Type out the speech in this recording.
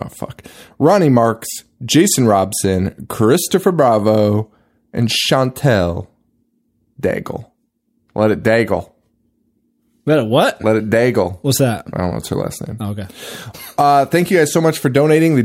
oh fuck. Ronnie Marks, Jason Robson, Christopher Bravo, and Chantel Daigle. Let it daggle. Let it what? Let it dangle. What's that? I don't know. It's her last name. Oh, okay. Uh, thank you guys so much for donating. They